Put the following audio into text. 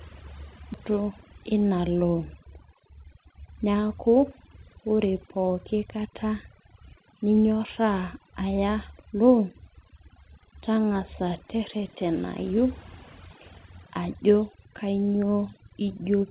dupoto ina loan, neaku ore pooki kata ninyoraa aya loan tang'asa teretenayu ajo kainyoo ijo